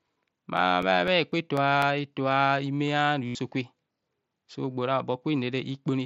bhabha hekpa eto eto a i me anusokwe, sogbora hobo kwene ikpon